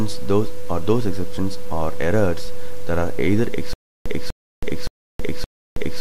those are those exceptions or errors that are either exclusively JVM